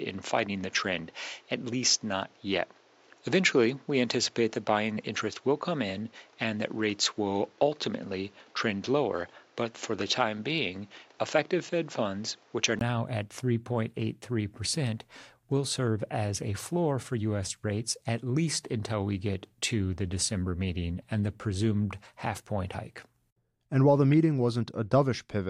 in fighting the trend, at least not yet. Eventually, we anticipate that buying interest will come in and that rates will ultimately trend lower. But for the time being, effective Fed funds, which are now at 3.83%, will serve as a floor for U.S. rates at least until we get to the December meeting and the presumed half point hike. And while the meeting wasn't a dovish pivot,